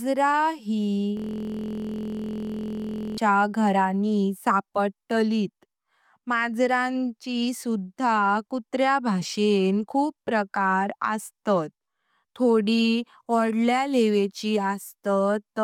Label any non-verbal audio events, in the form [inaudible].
मजरा ही घरांनी सापडताळी। मजरानी [unintelligible] सुधा कुत्रा भाषेन खूप प्रकार असतात, थोडी वोडल्या लेवेकची असतात